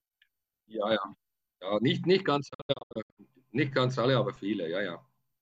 Ja, ja, ja, nicht, nicht ganz alle, aber nicht ganz alle, aber viele, ja, ja.